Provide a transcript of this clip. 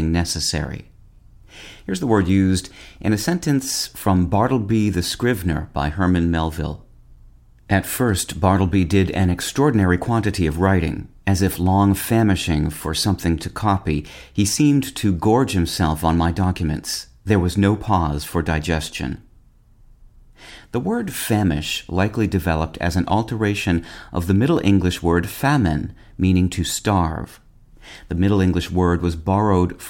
necessary. Here's the word used in a sentence from Bartleby the Scrivener by Herman Melville. At first, Bartleby did an extraordinary quantity of writing. As if long famishing for something to copy, he seemed to gorge himself on my documents. There was no pause for digestion. The word famish likely developed as an alteration of the Middle English word famen, meaning to starve. The Middle English word was borrowed